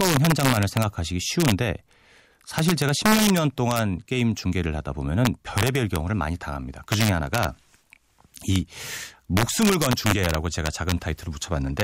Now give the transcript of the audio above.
뜨거운 현장만을 생각하시기 쉬운데 사실 제가 16년 동안 게임 중계를 하다 보면은 별의별 경우를 많이 당합니다. 그 중에 하나가 이 목숨을 건 중계라고 제가 작은 타이틀을 붙여봤는데